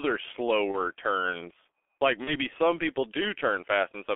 other slower turns like maybe some people do turn fast and some